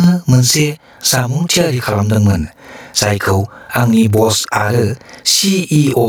मोनसे जामुं थियारि खालामदोंमोन जायखौ आंनि बस आरो सी. इ. अ.